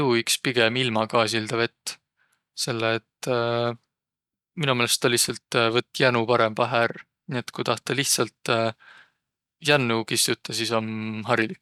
juu iks pigem ilma gaasilda vett, sell et mino meelest taa lihtsält võtt jänu parõmbahe ärq. Ku tahtaq lihtsält jännu kistutaq, sis om harilik